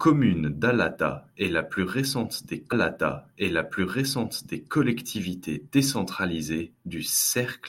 commune d'Alata est la plus récente des collectivités décentralisées du cercle